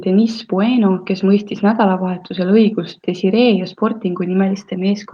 Denise Bueno, kes mõistis nädalavahetusel õigust Desire ja Sportingu nimeliste